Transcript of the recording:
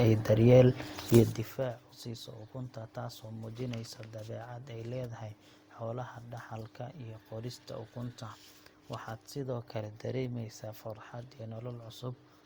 ay daryeel iyo difaac u siiso ukunta, taasoo muujinaysa dabeecad ay leedahay xoolaha dhaxalka iyo qorista ukunta. Waxaad sidoo kale dareemaysaa farxad iyo nolol cusub